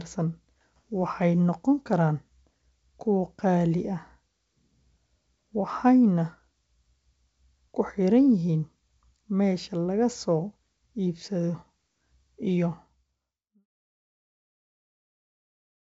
diyarsan waxee noqon karan kuwa qali ah waxena ku xiran yihin mesha lagaso ibsado iyo noca geedka,